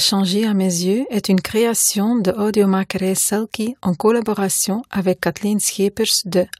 changé à mes yeux est une création de Audio Selkie Selki en collaboration avec Kathleen Schepers de